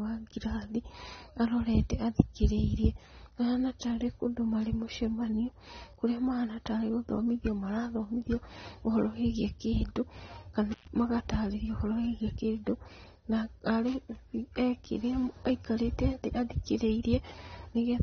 wa ngirathi, arorete athikĩrĩirie. Mahana taarĩ kũndũ marĩ mũcemanio, kũrĩa mahana taarĩ gũthomithio marathomithio ũhoro wĩgiĩ kĩndũ, kana magatarĩrio ũhoro wĩgiĩ kĩndũ, na arĩ e kĩrĩa aĩkarĩte thĩ athikĩrĩirie, nĩgetha